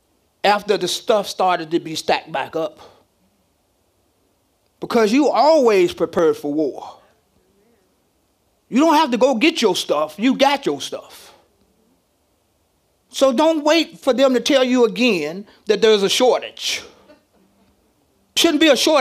after the stuff started to be stacked back up. Because you always prepared for war. You don't have to go get your stuff, you got your stuff. So don't wait for them to tell you again that there's a shortage. It shouldn't be a shortage